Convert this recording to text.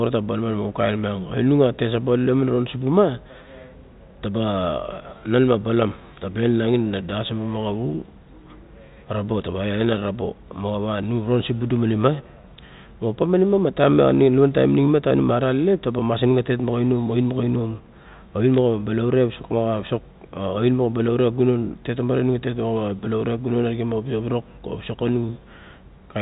kain